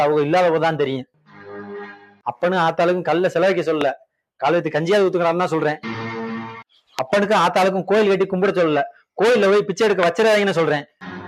அவங்க இல்லாதவங்க தான் தெரியும் அப்பனு ஆத்தாளுக்கும் கல்ல செலவைக்க சொல்லல காலத்து கஞ்சியாவது ஊத்துக்கிறான்னு தான் சொல்றேன் அப்பனுக்கும் ஆத்தாளுக்கும் கோயில் கட்டி கும்பிட சொல்லல கோயில்ல போய் பிச்சை எடுக்க வச்சிடாதீங்கன்னு சொல்றேன்